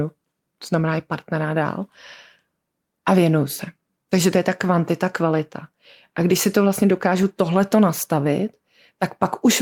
to znamená i partnera dál. A věnuju se. Takže to je ta kvantita, kvalita. A když si to vlastně dokážu tohleto nastavit, tak pak už